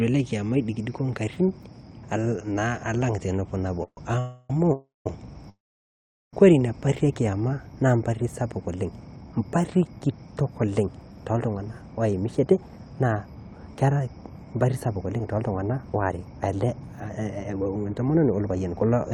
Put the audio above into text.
lekiema eidikidiko ingarrin naa alang tenepo amu Kesidai oleng enchorota nachor ngotenye nkerai amu kore naa nkerai keyeu, kore sesen le nkerai kenana naa kekumok nyamaliritin naatum. Kore taa iltikana otiuaa ilmaasae